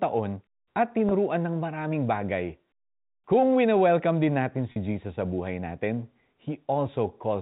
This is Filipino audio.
taon at tinuruan ng maraming bagay kung wina-welcome din natin si Jesus sa buhay natin, He also calls